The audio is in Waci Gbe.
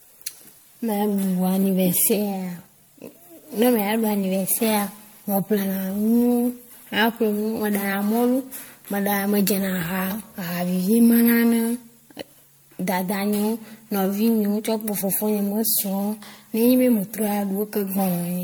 Ne mea ɖu anniversaire a, ne mea ɖu anniversaire ya me ƒle na nu wo, ma ƒle nu- me ɖa na mɔlu, me dze na aha, aha vivi ma na ne dada nye wo, nɔvi nyeo tsɔ kple fofo nye ŋsuɔ wo. Ne enyi be me trɔa ɖeo ke gbɔnɔ